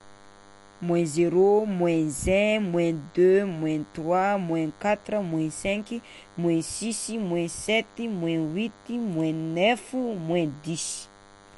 Moins zero, moins un, moins deux, moins trois, moins quatre, moins cinq, moins six, moins sept, moins huit, moins neuf, moins dix.